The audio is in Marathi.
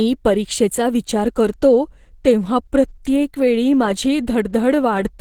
परीक्षेचा विचार करतो तेव्हा प्रत्येक वेळी माझी धडधड वाढते.